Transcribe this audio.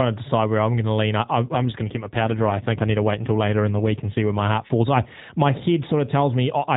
trying to decide where I'm going to lean. I, am just going to keep my powder dry. I think I need to wait until later in the week and see where my heart falls. I my head sort of tells me I